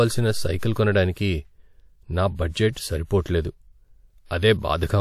కావాల్సిన సైకిల్ కొనడానికి నా బడ్జెట్ సరిపోట్లేదు. అదే బాధగా